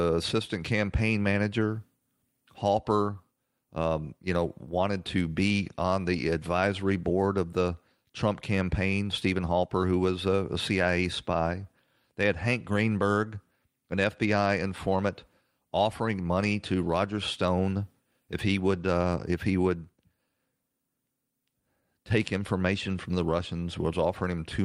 the assistant campaign manager, Halper. Um, you know, wanted to be on the advisory board of the Trump campaign. Stephen Halper, who was a, a CIA spy, they had Hank Greenberg, an FBI informant, offering money to Roger Stone if he would uh, if he would take information from the Russians, was offering him $2